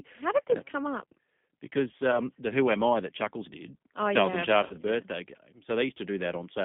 How did this uh, come up? Because um, the Who Am I that Chuckles did, oh, Charles yeah, in Charge of the yeah. birthday game. So they used to do that on Sale